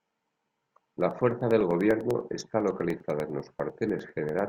La fuerza del gobierno está localizada en los cuarteles generales